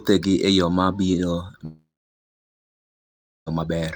puothegi e yo ma biro maber.